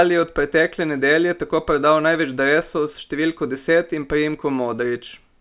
je od pretekle nedelje tako prodal največ dresov s številko deset in priimkom Modrić.